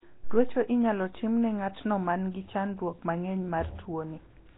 Ruecho inyalo tim ne ng'atno man gi chandruok mang'eny mar tuoni.